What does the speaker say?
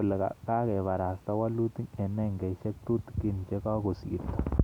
kole kagebarasta walutik eng nengesyek tutigin che kagosirto